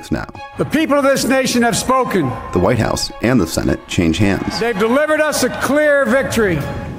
Now. The people of this nation have spoken. The White House and the Senate change hands. They've delivered us a clear victory.